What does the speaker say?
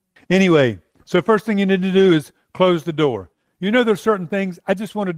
Anyway, so first thing you need to do is close the door. You know, there's certain things I just wanted.